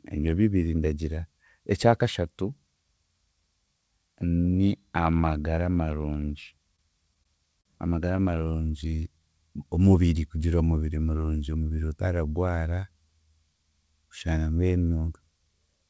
ebyo bibiri ndagira ekya kashatu ni amagara marungi. Amagara marungi, omubiri kugira omubiri murungi omubiri otaragwara, kushanga mbwenu